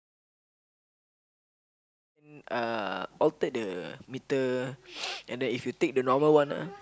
Grab because they said metered they can uh alter the meter and then if you take the normal one ah